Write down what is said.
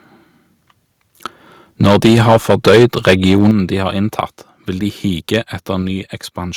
Når de har fordøyd regionen de har inntatt, vil de hige etter ny ekspansjon.